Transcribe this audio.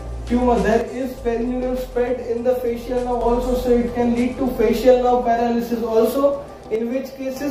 tumor. There is perineural spread in the facial nerve also, so it can lead to facial nerve paralysis also. In which cases?